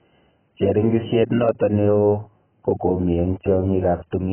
Cheringisyet noto neoo ko komii eng' tyang'iik ab timiin